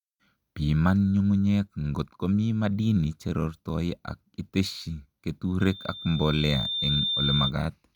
Piman nyung'unyek ngot komi madini cherortoi ak iteshi keturek ak mbolea eng olemakat